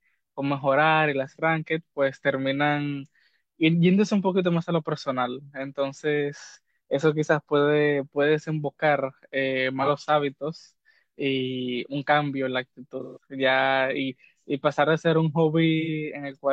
con mejorar y las ranked, pues terminan y- yéndose un poquito más a lo personal. Entonces, eso quizás puede, puede desembocar eh, malos hábitos y un cambio en la actitud. Ya, y, y pasar de ser un hobby en el